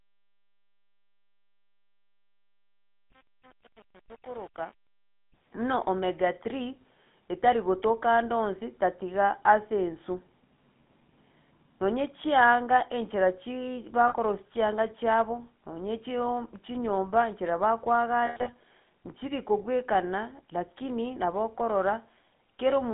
omobere naende enswe na eriogo ga ebwate egento tokoroka muna omega 3 etari gotoka ande onsi tatiga ase enswe nonye chianga enchera chiiii bakorosia chianga chiabo, nonye chihome chinyomba enchera bakoagacha, nchiri kobwekana lakini nabo okorora kera